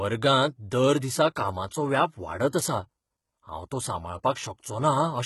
वर्गांत दर दिसा कामाचो व्याप वाडत आसा, हांव तो सांबाळपाक शकचोना